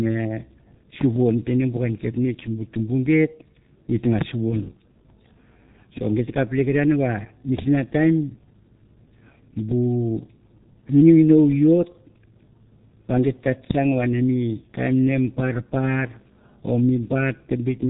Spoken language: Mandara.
no sawun ne bu lain kepnitch bu tambu gi te ve suwun ne bu lain kernitch bu tambu gi te ve suwun. so git kapno tilikaran misana time bu ngenonio i ot. va git na kang va mi time ne mi parpar or mi bat ta bit ta